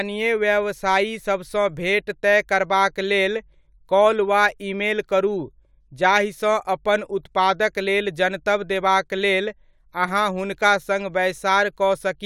स्थानीय व्यवसायी सभसँ भेंट तय करबाक लेल कॉल वा ईमेल करू जाहिसँ अपन उत्पादक लेल जनतब देबाक लेल अहाँ हुनका सङ्ग बैसार कऽ सकी।